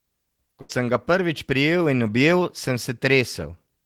Ko sem ga prvič prijel in objel, sem se tresel.